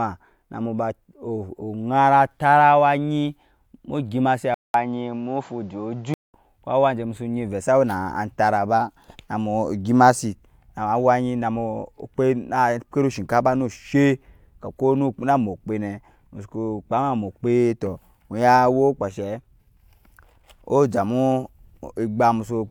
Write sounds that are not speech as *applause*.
ma namuba *hesitation* ogara tara awa enyi mu gimasi awa enyi mufu jɛ ju awajɛ musu enyi vɛ sa wɛ na antara ba na mu gɛmasit awa enyi namu kpɛt na kpɛt shinkafa nu shɛi. kɔɔ na mukpɛ nɛ musuku kpa ma mukpɛ tɔɔ mu ya kpashɛ ojamu egam musu